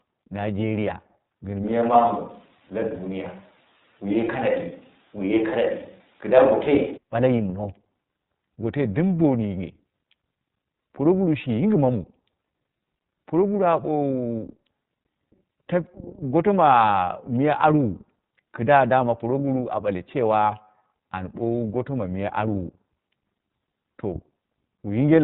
najeriya, gɨr miya mamu la duniya kuye kanaɗi, wuye kanaɗi gɨda gotoi ɓale yimno go toi dimbo wu nine, proguru shi yingɨ mamu, proguwu a bowu towu goto ma miya arwu leida dama proguru a bale cewa an bowu goto ma miya arwu, to wu yinge